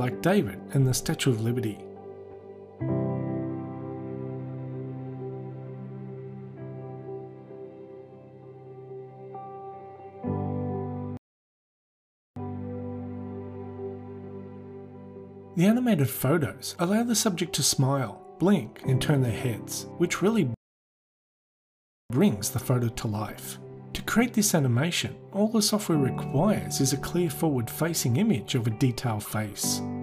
like David and the Statue of Liberty. The animated photos allow the subject to smile, blink, and turn their heads, which really brings the photo to life. To create this animation, all the software requires is a clear forward facing image of a detailed face.